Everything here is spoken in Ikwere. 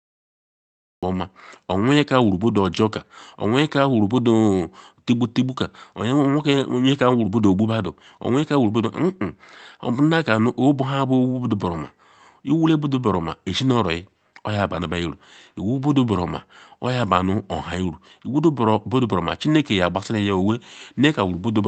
nbuoma obu nwo nye ka iwuru budu tiqbu tiqbuka obu nwo nyeka iwuru budu ogbu badu hehen owee naka owee ayowu budu buruoma iwule budu buruoma ezi nu oroyi oya banu ba uru iwu budu buruoma oyabanu oha uru iwu budu buruoma chineke yaqbasiniya owee neneka wuru budu buru